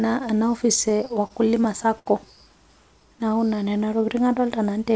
ena ofis e Wakulima Sacco neeku nena tokitin adolita nanu